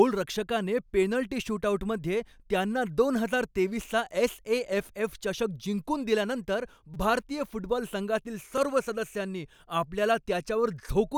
गोलरक्षकाने penalty शूटआऊटमध्ये त्यांना दोन हजार तेवीसचा एस.ए.एफ.एफ. चषक जिंकून दिल्यानंतर, भारतीय फुटबॉल संघातील सर्व सदस्यांनी आपल्याला त्याच्यावर झोकून